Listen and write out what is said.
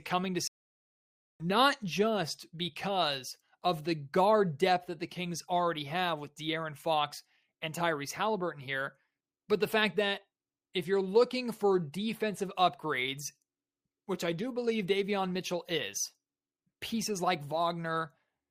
coming to not just because of the guard depth that the Kings already have with De'Aaron Fox and Tyrese Halliburton here, but the fact that if you're looking for defensive upgrades which I do believe Davion Mitchell is, pieces like Wagner,